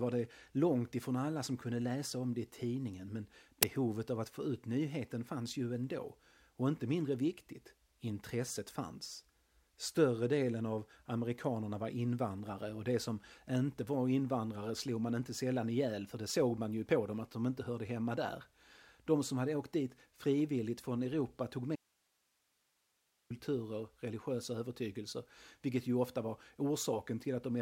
var det långt ifrån alla som kunde läsa om det i tidningen, men behovet av att få ut nyheten fanns ju ändå. Och inte mindre viktigt, intresset fanns. Större delen av amerikanerna var invandrare och det som inte var invandrare slog man inte sällan ihjäl för det såg man ju på dem att de inte hörde hemma där. De som hade åkt dit frivilligt från Europa tog med kulturer, religiösa övertygelser, vilket ju ofta var orsaken till att de